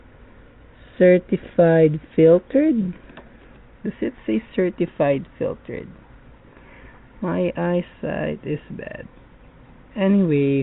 Certified filtered? Does it say certified filtered? My eyesight is bad. Anyway,